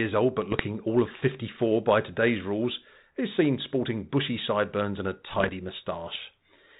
years old but looking all of 54 by today's rules, is seen sporting bushy sideburns and a tidy moustache.